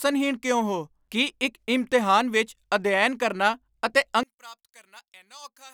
ਕਿਉਂ ਹੋ? ਕੀ ਇੱਕ ਇਮਤਿਹਾਨ ਵਿੱਚ ਅਧਿਐਨ ਕਰਨਾ ਅਤੇ ਅੰਕ ਪ੍ਰਾਪਤ ਕਰਨਾ ਇੰਨਾ ਔਖਾ